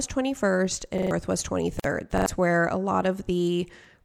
21st and Northwest 23rd. That's where a lot of the